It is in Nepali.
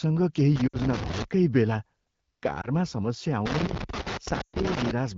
केही योजना भएकै बेला कारमा समस्या आउनुले साह्रै निराश